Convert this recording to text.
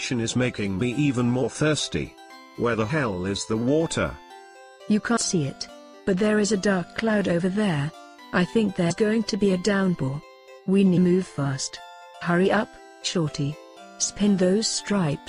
is making me even more thirsty. Where the hell is the water? You can't see it. But there is a dark cloud over there, I think there going to be a downpour. We need move fast. Hurry up, Shorty. Spin those stripes.